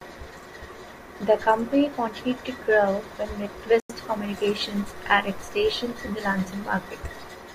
The company continued to grow when Midwest Communications added stations in the Lansing market.